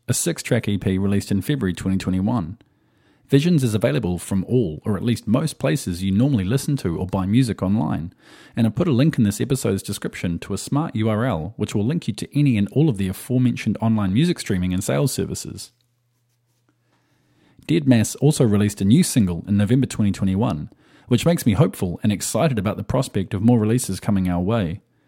a six track EP released in February 2021. Visions is available from all, or at least most places you normally listen to or buy music online. And I put a link in this episode's description to a smart URL which will link you to any and all of the aforementioned online music streaming and sales services. Dead Mass also released a new single in November 2021, which makes me hopeful and excited about the prospect of more releases coming our way.